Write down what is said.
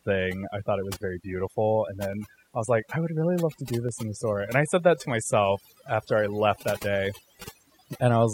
thing, I thought it was very beautiful. And then I was like, I would really love to do this in the store. And I said that to myself after I left that day and I was